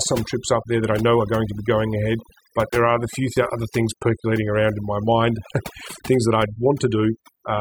some trips up there that I know are going to be going ahead, but there are a few th- other things percolating around in my mind, things that I want to do, uh,